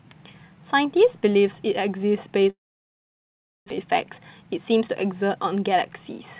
scientists believe it exists based effects it seems to exert on galaxies